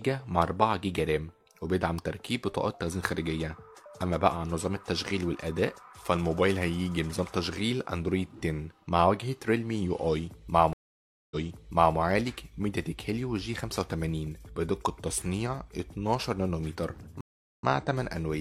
جيجا مع 4 جيجا رام وبيدعم تركيب بطاقات تخزين خارجية أما بقى عن نظام التشغيل والأداء فالموبايل هيجي بنظام تشغيل اندرويد 10 مع واجهة ريلمي يو اي مع معالج ميداتيك هيليو جي 85 بدقة تصنيع 12 نانومتر مع 8 أنوية